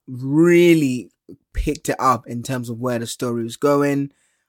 really picked it up in terms of where the story was going.